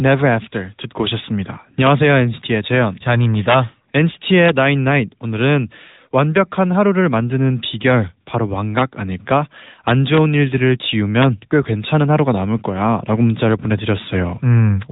Never After 듣고 오셨습니다. 안녕하세요 NCT의 재현 잔입니다. NCT의 Nine Night 오늘은 완벽한 하루를 만드는 비결 바로 완각 아닐까? 안 좋은 일들을 지우면 꽤 괜찮은 하루가 남을 거야라고 문자를 보내드렸어요. 음